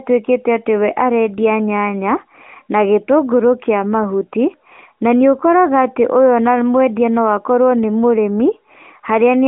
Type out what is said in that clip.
atuĩkĩte atĩ we arendia nyanya na gĩtũngũrũ kĩa mahuti. Na nĩ ũkoraga atĩ ũyũ ona mwendia no akorwo nĩ mũrĩmi, harĩa